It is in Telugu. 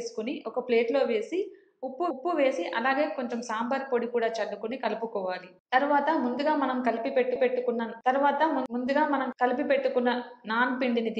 చేసుకుని ఒక ప్లేట్లో వేసి ఉప్పు వేసి అలాగే కొంచెం సాంబార్ పొడి కూడా చల్లుకుని కలుపుకోవాలి తర్వాత ముందుగా మనం కలిపి పెట్టుకున్న తర్వాత ముందుగా మనం కలిపి పెట్టుకున్న నాన్ పిండిని